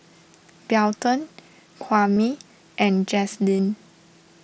Belton Kwame and Jazlene